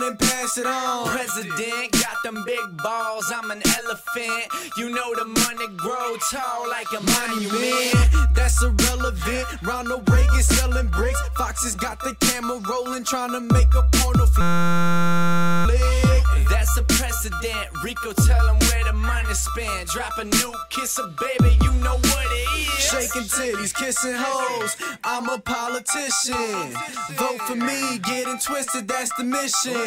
and pass it on. President got them big balls. I'm an elephant. You know the money grow tall like a monument. That's irrelevant. Ronald Reagan selling bricks. Foxes got the camera rolling, trying to make a porno flick. That's a precedent. Rico tell him where the money spent. Drop a nuke, kiss a baby. You know shaking titties, kissing hoes. I'm a politician. Vote for me, getting twisted, that's the mission.